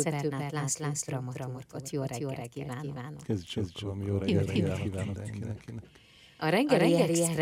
Cető Bernát László dramaturgot. Jó reggelt kívánok! Kezdjük sokkal, jó reggelt, jó reggelt. kívánok mindenkinek! A reggeli